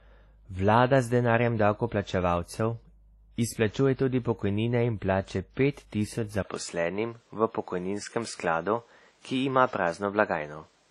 Vlada z denarjem davkoplačevalcev izplačuje tudi pokojnine in plače pet tisoč zaposlenim v pokojninskem skladu, ki ima prazno blagajno.